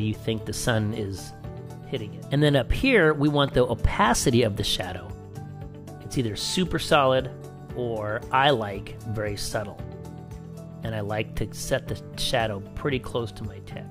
you think the sun is hitting it. And then up here, we want the opacity of the shadow. It's either super solid or I like very subtle. And I like to set the shadow pretty close to my text